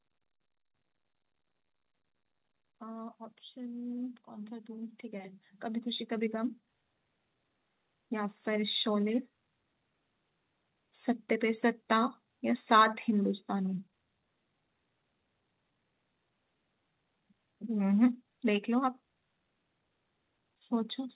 option कौन सा दूँ ठीक है कभी खुशी कभी गम या फिर शोले सत्ते पे सत्ता या सात हिंदुस्तानी हम्म, देख लो आप सोचो